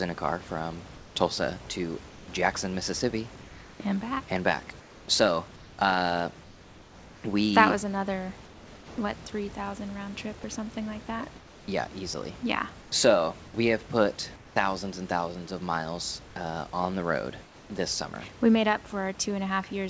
in a car from Tulsa to Jackson, Mississippi. And back. And back. So uh, we. That was another what 3000 round trip or something like that yeah easily yeah so we have put thousands and thousands of miles uh, on the road this summer we made up for our two and a half years